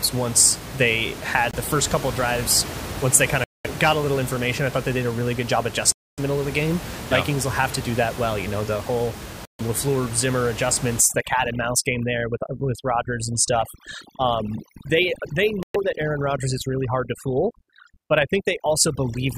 once they had the first couple drives once they kind of got a little information. I thought they did a really good job adjusting middle of the game. Yeah. Vikings will have to do that well. You know, the whole Zimmer adjustments, the cat and mouse game there with uh, with Rodgers and stuff. Um, they they know that Aaron Rodgers is really hard to fool, but I think they also believe